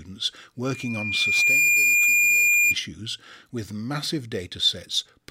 students working on sustainability related issues with massive data sets